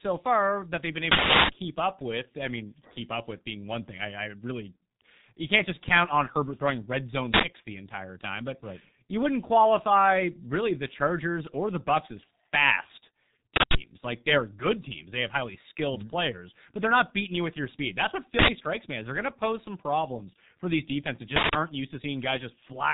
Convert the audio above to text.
so far that they've been able to kind of keep up with, I mean, keep up with being one thing. I, I really you can't just count on Herbert throwing red zone picks the entire time. But right. you wouldn't qualify really the Chargers or the Bucks as fast teams. Like they're good teams. They have highly skilled mm-hmm. players, but they're not beating you with your speed. That's what Philly strikes me as. They're going to pose some problems for these defenses that just aren't used to seeing guys just flash